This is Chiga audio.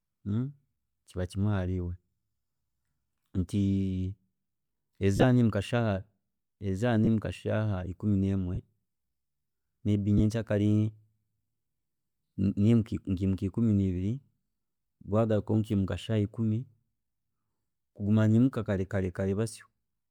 kiba kimwe ahari iwe nti erizooba niimuka shaaha erizooba nimuka shaha ikumi nemwe, nyekyakare nkiimuka ikumi nibiri bwagarukaho nkiimuka shaaha ikumi, kuguma noyimuka kare basyo